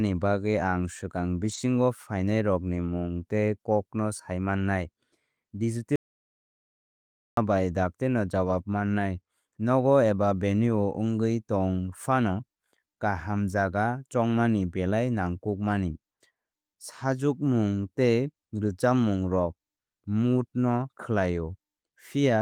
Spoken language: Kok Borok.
bagwi ang swkang bisingo phainairokni mung tei kokno saimannai. Digital bai daktino jawab mannai. Nogo eba venue wngwi tong phano kaham jaga chongmani belai nangkukmani. Sajwkmung tei rwchapmungrok mood no khlaio phiya